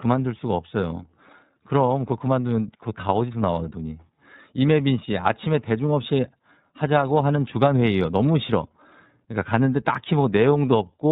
그만둘 수가 없어요. 그럼 그거 그만두면 그거 다 어디서 나와 요 그 돈이. 이매빈 씨 아침에 대중 없이 하자고 하는 주간 회의요. 너무 싫어. 그러니까 갔는데 딱히 뭐 내용도 없고